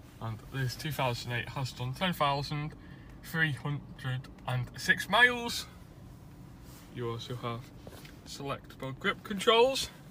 And this 2008 has done 10,306 miles. You also have selectable grip controls.